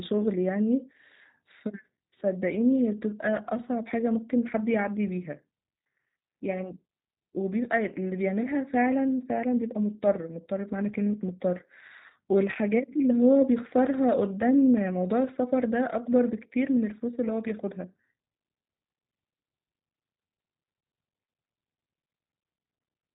لشغل يعني فصدقيني هي بتبقى أصعب حاجة ممكن حد يعدي بيها يعني وبيبقى اللي بيعملها فعلا فعلا بيبقى مضطر مضطر بمعنى كلمة مضطر والحاجات اللي هو بيخسرها قدام موضوع السفر ده أكبر بكتير من الفلوس اللي هو بياخدها